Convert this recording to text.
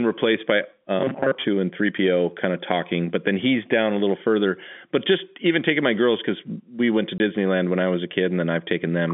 replaced by um, R2 and 3PO kind of talking, but then he's down a little further. But just even taking my girls, because we went to Disneyland when I was a kid, and then I've taken them